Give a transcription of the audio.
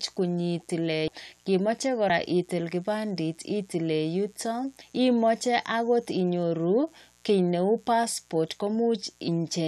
konyoitilen Ngimoche kora itil kipandet, itilee yuto, imoche agot inyoru kiy neu Passport komuch icheng'ee